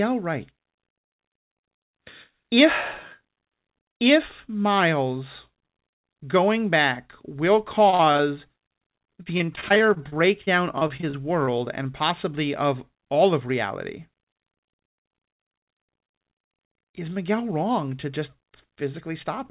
right? If, if Miles going back will cause the entire breakdown of his world and possibly of all of reality, is Miguel wrong to just physically stop